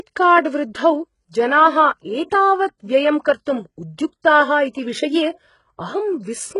क्रेडिट्कार्ड्वृद्धौ जनाः एतावत् व्ययं कर्तुम् उद्युक्ताः इति विषये अहं विस्मितः